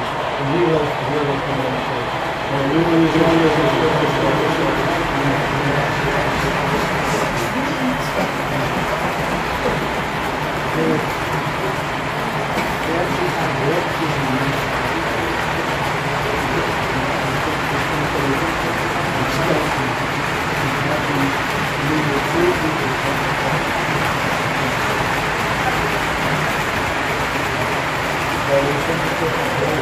the real the new the post office. Thank you. Thank